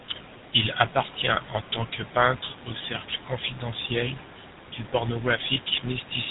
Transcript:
Il appartient en tant que peintre au cercle confidentiel du Pornographic Mysticism.